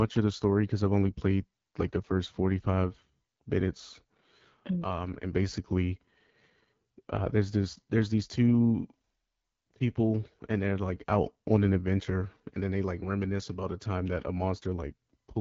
much of the story because I've only played like the first 45 minutes, mm. um, and basically, uh, there's this there's these two people and they're like out on an adventure and then they like reminisce about a time that a monster like poke